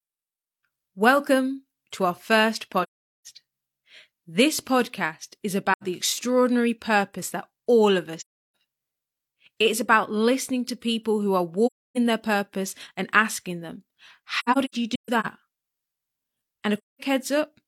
Welcome to our first podcast. This podcast is about the extraordinary purpose that all of us It is about listening to people who are walking in their purpose and asking them, How did you do that? And a heads up